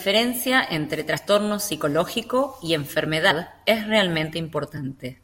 diferencia entre "trastorno psicológico" y "enfermedad" es realmente importante.